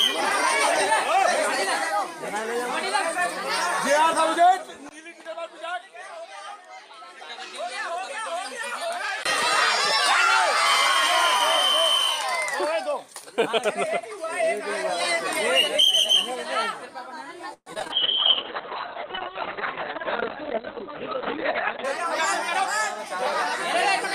प्यार था मुझे नीली टीचर पर मजाक हो गया हो गया हो गया